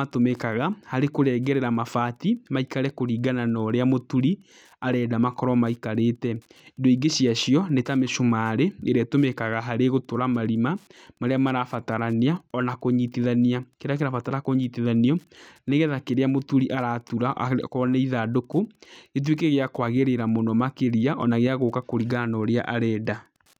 matũmĩkaga harĩ kũrengerera mabati, maikare kũringana na ũrĩa mũturi arenda makorwo maikarĩte. Indo ingĩ ciacio nĩ ta mĩcumarĩ ĩrĩa ĩtũmĩkaga harĩ gũtura marima marĩa marabatarania ona kũnyitithania kĩrĩa kĩrabatara kũnyitithanio, nĩgetha kĩrĩa mũturi aratura akorwo nĩ ithandũkũ gĩtuĩke gĩa kwagĩrĩra mũno makĩria, ona gĩa gũka kũringana na ũrĩa arenda.